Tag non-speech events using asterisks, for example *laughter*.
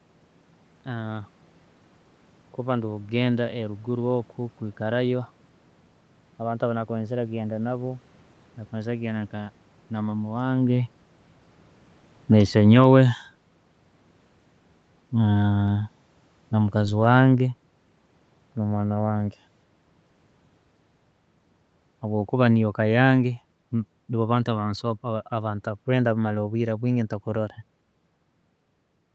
*hesitation* Kuba ndi wogenda eriguru okwo okwikarayo, abantu banakwenzire genda nabo, nakwenzire kugenda nka na' mama wange, na isse nyowe, *hesitation* namukazi wange, no mwana wange habwokuba niyo eka yange, *hesitation* niso nibo abantu abantakwenda kumara bwire bwingi ntakurora.